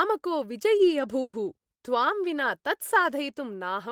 मामको विजयी अभूः! त्वां विना तत् साधयितुं नाहं